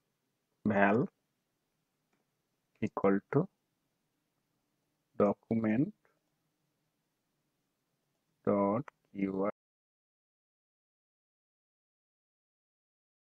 val equal to document dot keyword